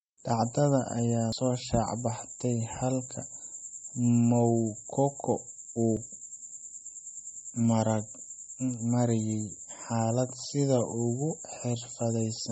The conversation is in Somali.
Dhacdada ayaa soo shaacbaxday, halka Moukoko uu u maareeyay xaaladda sida ugu xirfadaysan